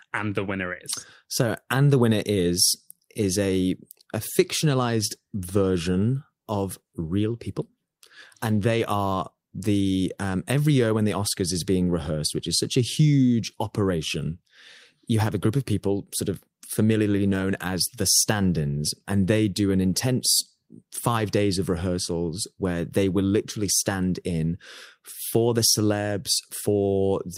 And the Winner Is? So And the Winner Is is a a fictionalized version of real people and they are the um, every year when the Oscars is being rehearsed, which is such a huge operation, you have a group of people sort of familiarly known as the stand-ins, and they do an intense five days of rehearsals where they will literally stand in for the celebs, for